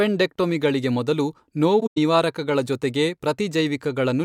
ಅಪೆಂಡೆಕ್ಟೊಮಿಗಳಿಗೆ ಮೊದಲು, ನೋವು ನಿವಾರಕಗಳ ಜೊತೆಗೆ ಪ್ರತಿಜೈವಿಕಗಳನ್ನು,